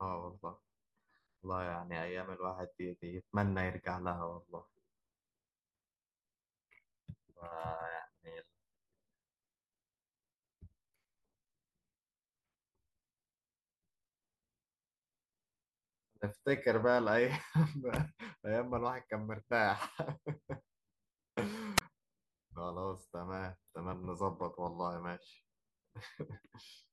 اه والله والله يعني ايام الواحد دي دي يتمنى يرجع لها والله آه، يعني نفتكر بقى الايام ايام ما الواحد كان مرتاح خلاص تمام تمام نظبط والله ماشي